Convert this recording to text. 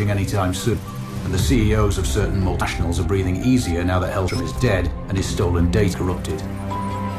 anytime soon, and the CEOs of certain multinationals are breathing easier now that Elstrom is dead and his stolen data corrupted.